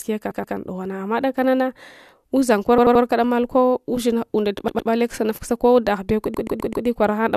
gasliyalam dugnwang amme dakanan suzang korlis damel ko ushinghs unda tubale kusanuf kusa ko dagn bew kuddi kwaraghardamalkudi